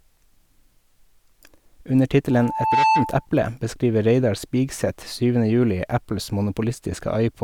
Under tittelen "Et råttent eple" beskriver Reidar Spigseth 7. juli Apples monopolistiske